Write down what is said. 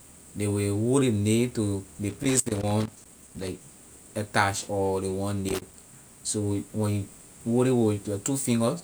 ley will hold ley nail to the place ley want like attach or ley want nail so when you hold it with your two finger